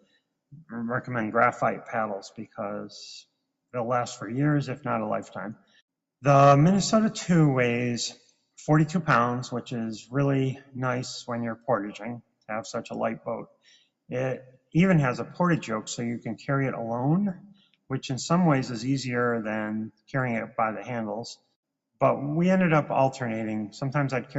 recommend graphite paddles because they'll last for years, if not a lifetime. The Minnesota 2 weighs 42 pounds, which is really nice when you're portaging to have such a light boat. It even has a portage yoke so you can carry it alone, which in some ways is easier than carrying it by the handles. But we ended up alternating. Sometimes I'd